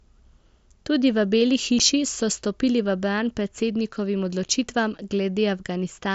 Tudi v Beli hiši so stopili v bran predsednikovim odločitvam glede Afganistana